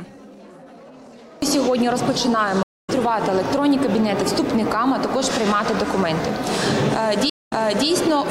сьогодні розпочинаємо реєструвати електронні кабінети вступникам, а також приймати документи. Е, дійсно,